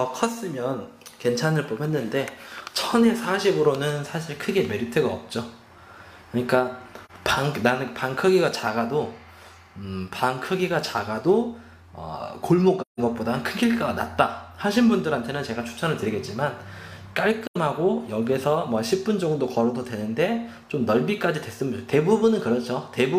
컸으면 괜찮을 법했는데 1000에 40으로는 사실 크게 메리트가 없죠 그러니까 방, 나는 방 크기가 작아도 음, 방 크기가 작아도 어, 골목 것보다는 큰 길가가 낫다 하신 분들한테는 제가 추천을 드리겠지만 깔끔하고 역에서 뭐 10분 정도 걸어도 되는데 좀 넓이까지 됐으면 좋겠어요. 대부분은 그렇죠.